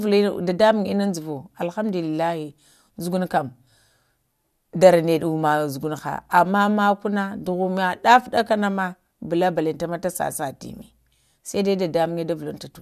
ɗaɗamuŋm innən juvu alhamdulillahi, ghuguŋkəm dərə nəɗa ummə zəgunhə əmmə məkunə dughumə ɗəda ɗəkənə blə banlantanama təsə sə təmə dədəmuŋə də vuluŋtundu,